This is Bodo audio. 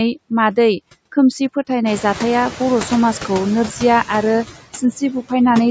मादै खोमसि फोथायनाय जाथाया बर' समाजखौ नोरजिया आरो सिनस्त्रि बुफायनानै